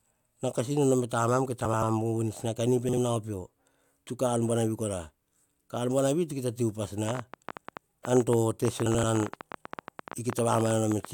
Na ka sisi no nom pe tamam ke tamam vovo nis na ka im nao pio, tsuk a ar buanavi kora. Ka ar buanavi kia ta upas na, an to te si nan nan i ki ta va ma na nom e